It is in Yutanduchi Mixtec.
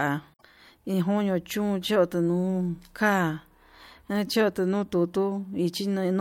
iin koño chún chio tenuu, ká nichotu nuu tutu chiga